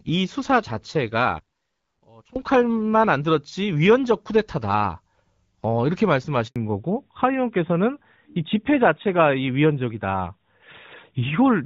이 수사 자체가 어, 총칼만 안 들었지 위헌적 쿠데타다. 어, 이렇게 말씀하시는 거고 하 의원께서는 이 집회 자체가 이 위헌적이다. 이걸